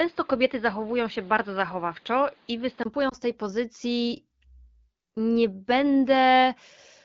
często kobiety zachowują się bardzo zachowawczo i występują z tej pozycji nie będę